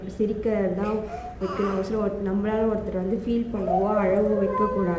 சிரிக்க தான் வைக்கணும் அவசரம் நம்மளால ஒருத்தர் வந்து ஃபீல் பண்ணவோ அழகோ வைக்கக்கூடாது